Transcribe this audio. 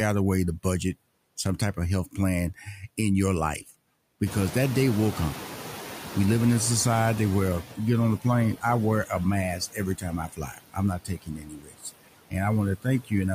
out a way to budget some type of health plan in your life because that day will come. We live in a society where you get on the plane, I wear a mask every time I fly. I'm not taking any risks. And I want to thank you and I